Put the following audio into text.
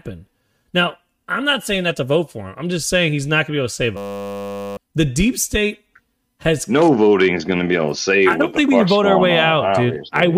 happen. Now, I'm not saying that to vote for him. I'm just saying he's not going to be able to save The deep state has no voting is going to be able to save. I don't think we can vote our way out, dude. I